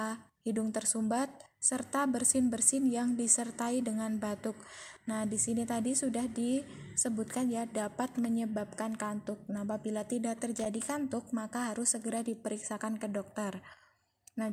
hidung tersumbat, serta bersin-bersin yang disertai dengan batuk. Nah, di sini tadi sudah disebutkan ya dapat menyebabkan kantuk. Nah, apabila tidak terjadi kantuk, maka harus segera diperiksakan ke dokter. Nah,